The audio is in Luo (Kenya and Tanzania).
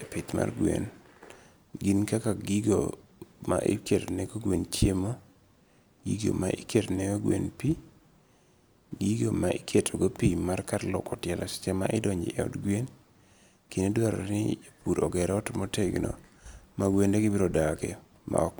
e pith mar gwen, gin kaka gigo ma iketone gweno chiemo, gigo ma iketone gwen pi, gigo ma iketogo pi mar kar luoko tielo seche ma idonje od gwen, kendo dwarore ni japuro oger ot ma otegno magwende birodakie ma ok